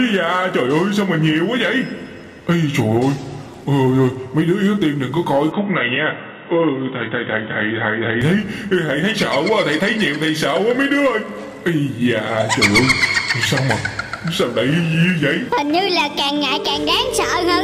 da trời ơi sao mà nhiều quá vậy Ây trời ơi Ôi, mấy đứa yếu tiền đừng có coi khúc này nha ừ, thầy thầy thầy thầy thầy thầy thấy thầy thấy sợ quá thầy thấy nhiều thầy sợ quá mấy đứa ơi Ý dạ trời ơi sao mà sao lại như vậy hình như là càng ngại càng đáng sợ hơn